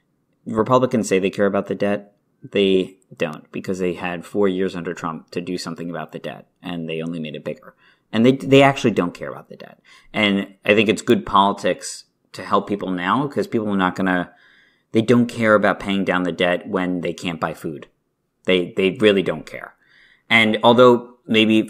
Republicans say they care about the debt. They don't because they had four years under Trump to do something about the debt, and they only made it bigger. And they they actually don't care about the debt. And I think it's good politics to help people now because people are not gonna they don't care about paying down the debt when they can't buy food. They they really don't care. And although maybe